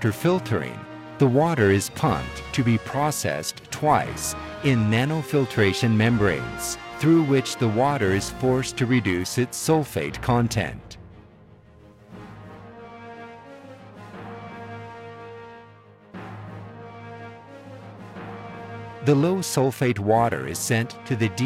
filtering, the water is pumped to be processed twice in nanofiltration membranes through which the water is forced to reduce its sulfate content. The low sulfate water is sent to the